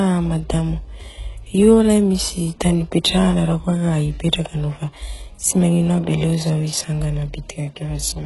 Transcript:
a Madamo. Io alay misy tany ipetrahana rakôa ka ipetraka anô fa tsy magnino aby aleo zao isangana bitika akeo fa tsy